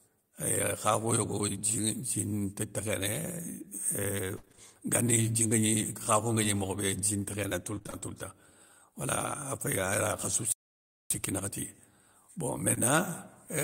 éuuh khakho yogo dji nŋa djin nta tékhéné, euuhh gani djin nguégni khakho nguégnéy mokhobé djin ntékhéné tout le temp tout le temp, wala a féy khassou siki nakhati, bon ména